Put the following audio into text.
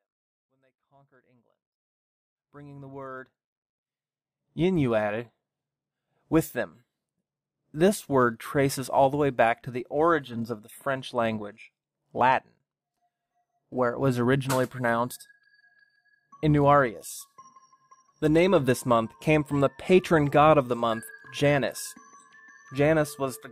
them when they conquered England, bringing the word Inuit with them. This word traces all the way back to the origins of the French language, Latin, where it was originally pronounced Ianuarius. The name of this month came from the patron god of the month, Janus. Janus was the